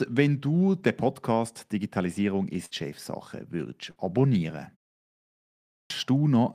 wenn du den Podcast Digitalisierung ist Chefsache würdest abonnieren. Hast du noch